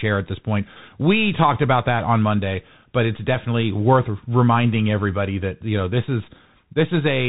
share at this point. We talked about that on Monday, but it's definitely worth reminding everybody that you know this is this is a